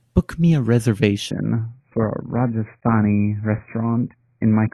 Book me a reservation for a rajasthani restaurant in